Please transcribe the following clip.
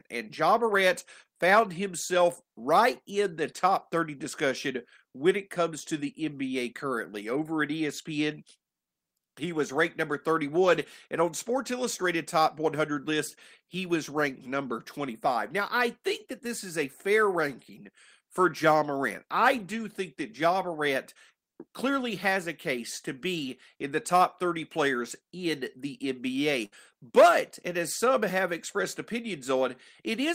And Ja Morant found himself right in the top 30 discussion when it comes to the NBA currently. Over at ESPN, he was ranked number 31, and on Sports Illustrated Top 100 list, he was ranked number 25. Now, I think that this is a fair ranking for Ja Morant. I do think that Ja Morant clearly has a case to be in the top 30 players in the NBA. But, and as some have expressed opinions on, it is